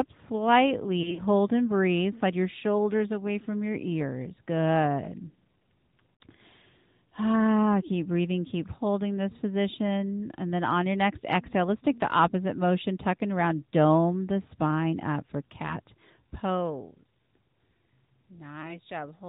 up slightly, hold and breathe. Slide your shoulders away from your ears. Good. Ah, keep breathing, keep holding this position. And then on your next exhale, let's take the opposite motion, tuck and round, dome the spine up for cat pose. Nice job.